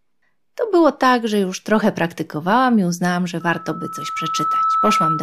To było tak, że już trochę praktykowałam i uznałam, że warto by coś przeczytać. Poszłam do